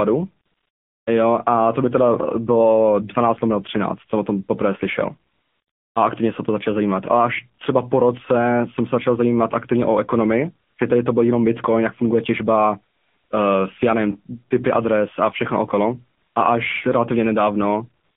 Jo, a to by teda bylo 12 lomeno 13, jsem o tom poprvé slyšel. A aktivně se to začal zajímat. A až třeba po roce jsem se začal zajímat aktivně o ekonomii, že tady to byl jenom Bitcoin, jak funguje těžba, uh, eh, fianem, typy adres a všechno okolo. A až relativně nedávno,